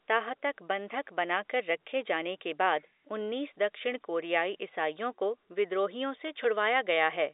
सप्ताह तक बंधक बना कर रखे जाने के बाद उन्नीस दक्षिण कोरियाई ईसाइयों को विद्रोहियों से छुड़वाया गया है।